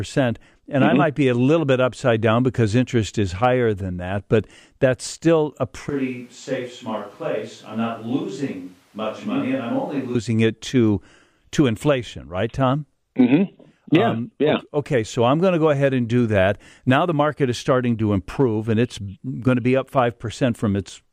And mm-hmm. I might be a little bit upside down because interest is higher than that, but that's still a pretty safe, smart place. I'm not losing much mm-hmm. money, and I'm only losing it to to inflation, right, Tom? Mm-hmm. Yeah, um, yeah. Okay, so I'm going to go ahead and do that. Now the market is starting to improve, and it's going to be up five percent from its